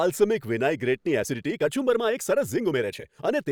balsamic વિનાઈગ્રેટની acidity કચુંબરમાં એક સરસ ઝિંગ ઉમેરે છે અને